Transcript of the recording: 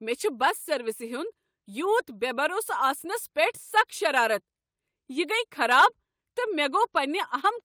مےٚ چھُ بس سروسہِ ہندِ یوٗت بےٚ بروسہٕ آسنس پیٹھ سکھ شرارتھ۔ یہ گٔیہ خراب، تہٕ مےٚ گوٚو پنٛنہِ اہم